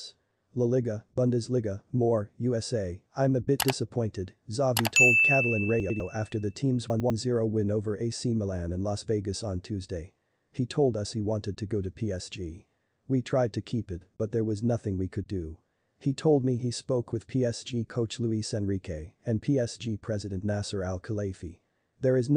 La Liga, Bundesliga, more, USA, I'm a bit disappointed, Xavi told Catalan radio after the team's 1-0 win over AC Milan in Las Vegas on Tuesday. He told us he wanted to go to PSG. We tried to keep it, but there was nothing we could do. He told me he spoke with PSG coach Luis Enrique and PSG president Nasser Al-Khelaifi. There is